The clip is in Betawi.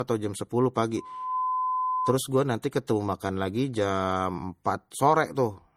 atau jam sepuluh pagi terus gua nanti ketemu makan lagi jam empat sore tuh,